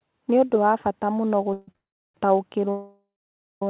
Nĩ ũndũ wa bata mũno gũtaũkĩrũo